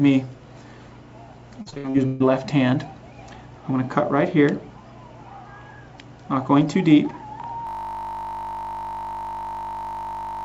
me, so I can use my left hand. I'm going to cut right here, not going too deep.